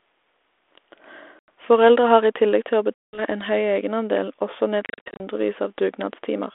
Foreldre har i tillegg til å en høy egenandel også nedlagt hundrevis av dugnadstimer.